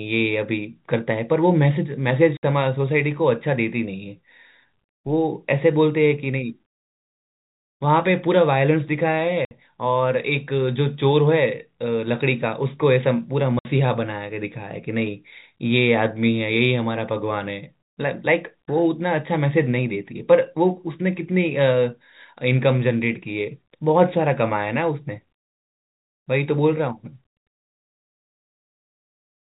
ये अभी करता है पर वो मैसेज मैसेज समाज सोसाइटी को अच्छा देती नहीं है वो ऐसे बोलते हैं कि नहीं वहां पे पूरा वायलेंस दिखाया है और एक जो चोर है अ, लकड़ी का उसको ऐसा पूरा मसीहा बनाया के दिखाया है कि नहीं ये आदमी है यही हमारा भगवान है लाइक वो उतना अच्छा मैसेज नहीं देती है पर वो उसने कितनी इनकम जनरेट की है बहुत सारा कमाया है ना उसने वही तो बोल रहा हूँ मैं।